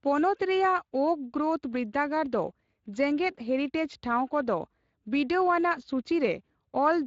ᱯᱚᱱᱚᱛ ᱨᱮᱭᱟᱜ Oak Grove ᱵᱤᱨᱫᱟᱹᱜᱟᱲ ᱫᱚ ᱡᱮᱜᱮᱫ ᱦᱮᱨᱤᱴᱮᱡᱽ ᱴᱷᱟᱣ ᱠᱚᱫᱚ ᱵᱤᱰᱟᱹᱣ ᱟᱱᱟᱜ ᱥᱩᱪᱤ ᱨᱮ ᱚᱞ